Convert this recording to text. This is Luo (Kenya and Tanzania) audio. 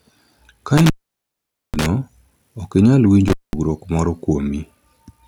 Ka ok inyal winjo pogruok moro kuomi.